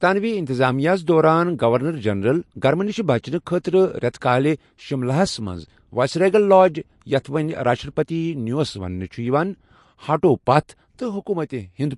برطانوی انتظامیہس دوران گورنر جنرل گرمہٕ نش بچنہٕ خٲطرٕ رٮ۪تہٕ کالہ شملہس منٛز وایسریگل لاج، یتھ وۅنۍ راشٹرپتی نیوس ونٛنہٕ چھُ یِوان، ہٹیوٚو پَتھ تہٕ حکومت ہند